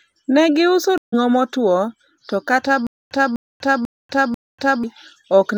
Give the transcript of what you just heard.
ne giuso ring'o motow to kata ok